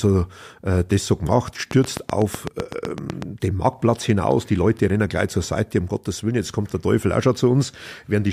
also äh, das so gemacht, stürzt auf ähm, den Marktplatz hinaus, die Leute rennen gleich zur Seite, um Gottes Willen, jetzt kommt der Teufel auch schon zu uns, werden die